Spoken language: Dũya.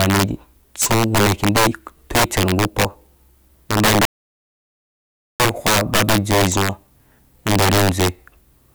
mani tsũ wumɛn ki de tser nggu kpɔ mɛn ba be de wha ba dzowe izuwã mɛn dɔrhi dzowe